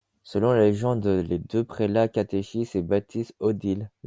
Selon la légende les deux prélats catéchisent et baptisent Odile,